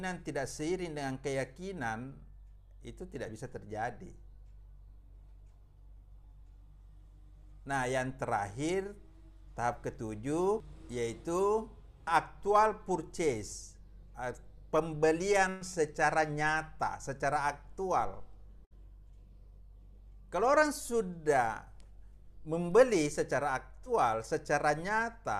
tidak seiring dengan keyakinan, itu tidak bisa terjadi. Nah, yang terakhir tahap ketujuh yaitu actual purchase, pembelian secara nyata, secara aktual. Kalau orang sudah membeli secara aktual, secara nyata,